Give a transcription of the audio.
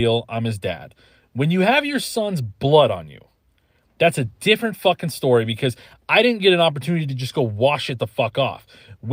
deal. I'm his dad. When you have your son's blood on you, that's a different fucking story because I didn't get an opportunity to just go wash it the fuck off.